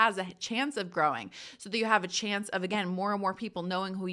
has a chance of growing, so that you have a chance of, again, more and more people knowing who